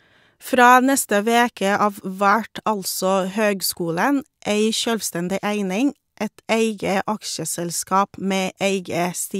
Frå neste veke av vert altså høgskulen ei sjølvstendig eining, eit eige aksjeselskap med eige